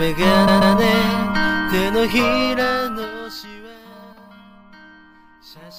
メガネ手のひらのシワ写